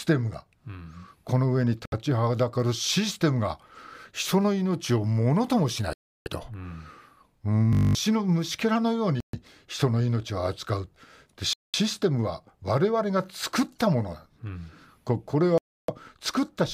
テムが、うん、この上に立ちはだかるシステムが、人の命をものともしないと。うん、虫の、虫けらのように人の命を扱う。でシステムは我々が作ったものだ。うんこれは作った